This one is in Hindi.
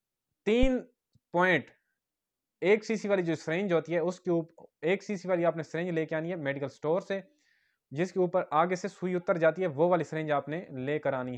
तीन पॉइंट एक सीसी वाली जो सरेंज होती है उसके ऊपर एक सीसी वाली आपने सरेंज लेके आनी है मेडिकल स्टोर से जिसके ऊपर आगे से सुई उतर जाती है वो वाली सरेंज आपने लेकर आनी